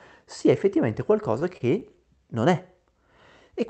sia effettivamente qualcosa che non è. E